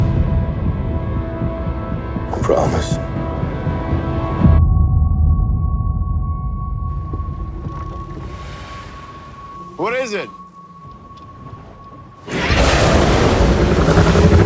I promise. What is it?